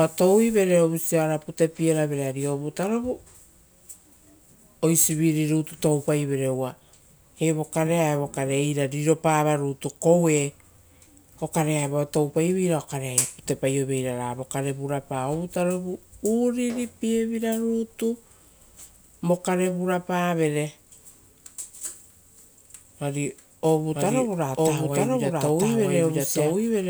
touivere osia ora putepieravere ari o vutarovu oisiviri rutu toupaivere. Uva evo kare a evokare eira riropava rutu koue okarea evoa toupaiveira okareaia putepaioveira ra vokare vurapa. Ovutarovu uriripie vira rutu, vokare vurapa vere ari o vutarovu ra tauaivira touivere ovusia